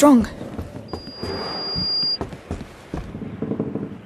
strong.